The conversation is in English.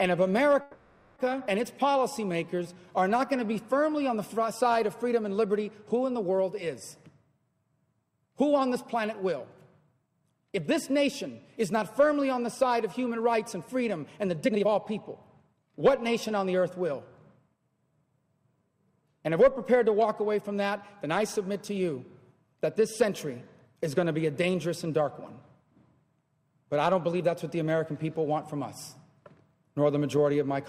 And if America and its policymakers are not going to be firmly on the side of freedom and liberty, who in the world is? Who on this planet will? If this nation is not firmly on the side of human rights and freedom and the dignity of all people, what nation on the earth will? And if we're prepared to walk away from that, then I submit to you that this century is going to be a dangerous and dark one. But I don't believe that's what the American people want from us nor the majority of my